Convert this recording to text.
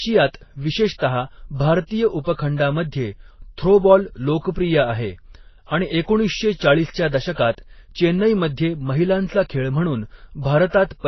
आशियात विशेषतहा भारतीय उपखंडामध्ये थ्रोबॉल लोकप्रिय आहे आणि एकोणीसशे चाळीसच्या दशकात चेन्नईमध्ये महिलांचा खेळ म्हणून भारतात